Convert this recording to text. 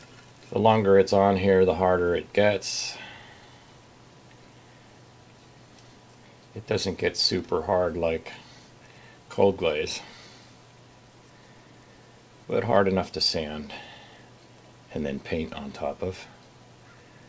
The longer it's on here the harder it gets. It doesn't get super hard like cold glaze but hard enough to sand and then paint on top of.